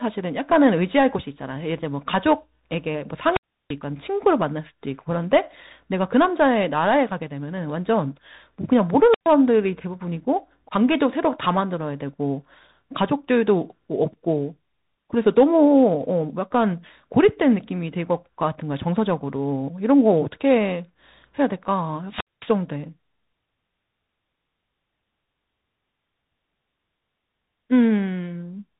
사실은 약간은 의지할 곳이 있잖아. 예를 들면 뭐 가족에게 뭐 상의할 있고, 아니면 친구를 만날 수도 있고, 그런데 내가 그 남자의 나라에 가게 되면은 완전 뭐 그냥 모르는 사람들이 대부분이고, 관계도 새로 다 만들어야 되고, 가족들도 뭐 없고, 그래서 너무, 어, 약간 고립된 느낌이 될 것 같은 거야, 정서적으로. 이런 거 어떻게 해야 될까? 걱정돼. 음,